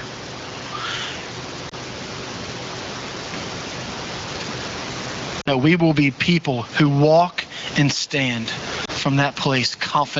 that we will be people who walk and stand from that place confidently